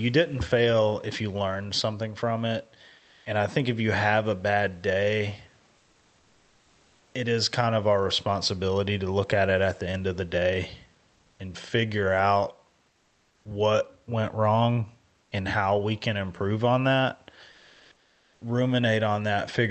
you didn't fail if you learned something from it. And I think if you have a bad day, it is kind of our responsibility to look at it at the end of the day and figure out what went wrong and how we can improve on that. Ruminate on that, figure